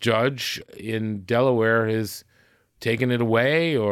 judge in Delaware has taken it away or,